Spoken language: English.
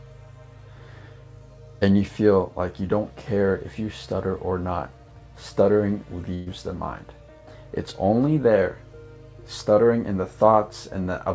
And you feel like you don't care if you stutter or not. Stuttering leaves the mind. It's only there. Stuttering in the thoughts and the